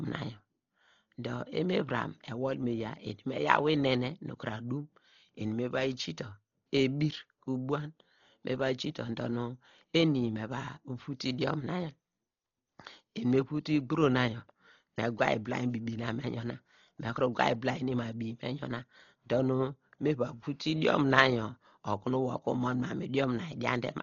na yaw dor imivuram ewol miya ede me yaw inene nu kuru adum eni me va yi ja utor, ebir, ubuany me ja utor dor nu eni me va vutu i dioki na yor, eni me vutu igburo na yor, me gwa ibilainy bibi me yun na me kuru gwa ibilainy ini ma biy me yun na dor me va vutu idiom na yor okunu wor ka mu mon mami diom na idian te mu